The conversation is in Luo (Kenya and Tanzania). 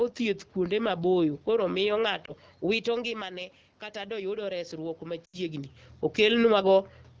thieth kuonde maboyo koro miyo ng'ato wito ngimane kata da oyudo resruok machiegni. Okel nua go